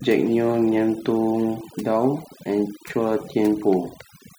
Jack Neo Ngiam Tong Dow and Chua Thian Poh